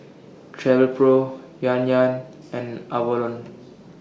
Travelpro Yan Yan and Avalon